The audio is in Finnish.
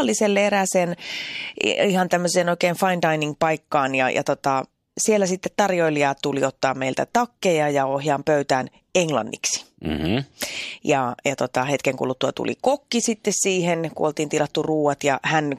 illalliselle erääseen ihan tämmöiseen oikein fine dining paikkaan ja, ja tota, siellä sitten tarjoilija tuli ottaa meiltä takkeja ja ohjaan pöytään englanniksi. Mm-hmm. Ja, ja tota, hetken kuluttua tuli kokki sitten siihen, kun oltiin tilattu ruuat ja hän